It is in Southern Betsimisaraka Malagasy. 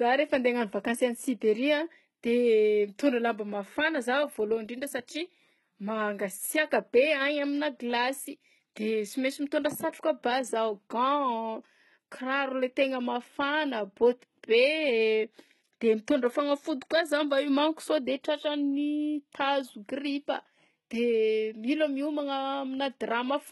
Zaho rehefa andeha hagnano vakansy any Siberia a de mitondra lamba mafana zaho voalohany ndrindra satria mangasiaka be agny aminà gilasy, de sy mainsy mitondra satroka ba zaho, gant, kiraro le tegna mafana, botte be de mitondra fagnafody koa zaho mba hiomanako sao de tratran'ny tazo, gripa de mila miomagna aminà drap